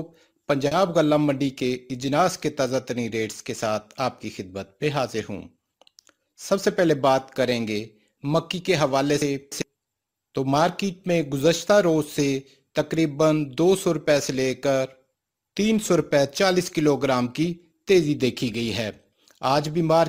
पंजाब गला मंडी के इजनास के ताज़ा तरीन रेट्स के साथ आपकी खिदमत पे हाजिर हूँ सबसे पहले बात करेंगे मक्की के हवाले से तो मार्केट में गुजशत रोज़ से तकरीबन दो सौ रुपए से लेकर तीन सौ रुपये चालीस किलोग्राम की तेज़ी देखी गई है आज भी